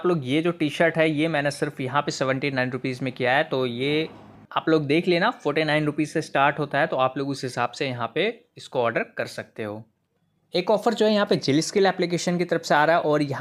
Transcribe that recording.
लोग ये जो टी शर्ट है ये मैंने सिर्फ यहाँ पे सेवेंटी नाइन रुपीज़ में किया है तो ये आप लोग देख लेना फोर्टी नाइन रुपीज़ से स्टार्ट होता है तो आप लोग उस हिसाब से यहाँ पे इसको ऑर्डर कर सकते हो एक ऑफ़र जो है यहाँ पे जिल स्किल एप्लीकेशन की तरफ से आ रहा है और यहाँ